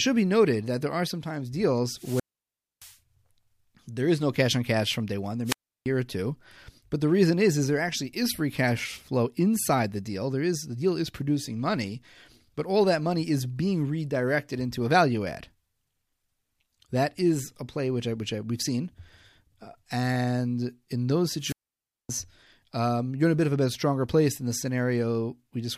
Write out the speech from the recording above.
should be noted that there are sometimes deals there is no cash on cash from day one. There year or two, but the reason is is there actually is free cash flow inside the deal. There is the deal is producing money, but all that money is being redirected into a value add. That is a play which I which I, we've seen, uh, and in those um, you're in a bit of a bit stronger place than the scenario we